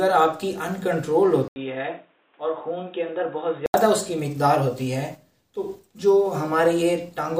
आपकी अनकंट्रोल होती है और खून के अंदर बहुत ज़्यादा उसकी मकदार होती है तो जो हमारे ये टांगों